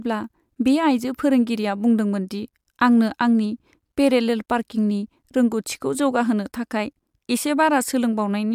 जेब्ला बे आइजो फोरोंगिरिआ बुंदोंमोन दि आंनो आंनि पेरेलेल पार्किंनि रोंग'थिखौ जौगाहोनो थाखाय एसे बारा सोलोंबावनायनि